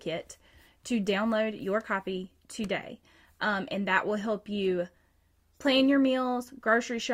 toolkit to download your copy today. Um, and that will help you plan your meals, grocery